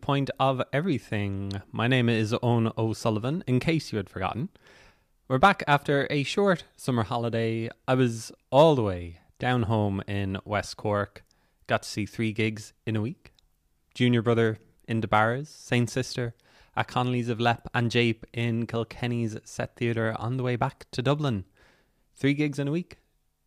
Point of Everything. My name is Owen O'Sullivan, in case you had forgotten. We're back after a short summer holiday. I was all the way down home in West Cork, got to see three gigs in a week. Junior Brother in DeBarras, Saint Sister at Connolly's of Leap and Jape in Kilkenny's Set Theatre on the way back to Dublin. Three gigs in a week,